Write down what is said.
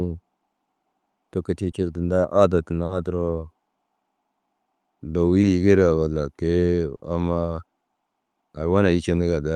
te kee cii ciiru tinda aada tinda ŋa duro dowii yîge raa walla kei amma hayiwana îyi cendiŋa